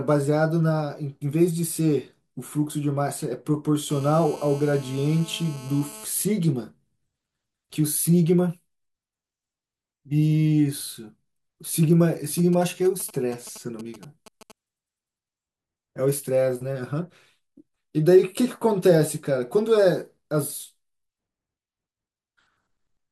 baseado na, em em vez de ser o fluxo de massa é proporcional ao gradiente do sigma, que o sigma, isso, o sigma, sigma acho que é o estresse, se eu não me engano. É o estresse, né? Aham. E daí o que que acontece, cara? Quando é as,